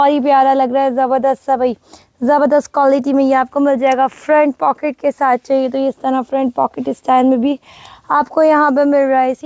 ही प्यारा लग रहा है ज़बरदस्त सा भाई ज़बरदस्त क्वालिटी में ये आपको मिल जाएगा फ्रंट पॉकेट के साथ चाहिए तो इस तरह फ्रंट पॉकेट स्टाइल में भी आपको यहाँ पर मिल रहा है इसी